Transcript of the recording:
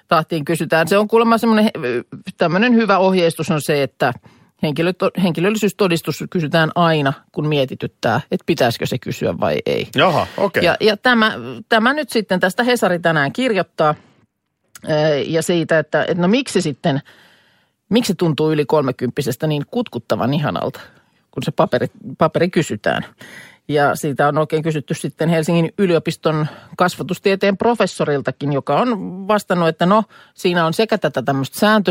tahtiin kysytään. Se on kuulemma semmoinen, tämmöinen hyvä ohjeistus on se, että – henkilöllisyystodistus kysytään aina, kun mietityttää, että pitäisikö se kysyä vai ei. Jaha, okei. Okay. Ja, ja tämä, tämä nyt sitten, tästä Hesari tänään kirjoittaa ja siitä, että, että no miksi sitten, miksi tuntuu yli kolmekymppisestä niin kutkuttavan ihanalta, kun se paperi, paperi kysytään. Ja siitä on oikein kysytty sitten Helsingin yliopiston kasvatustieteen professoriltakin, joka on vastannut, että no siinä on sekä tätä tämmöistä